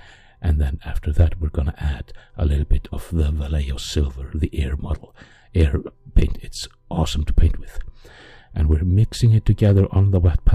And then after that, we're going to add a little bit of the Vallejo silver, the air model. Air paint, it's awesome to paint with and we're mixing it together on the wet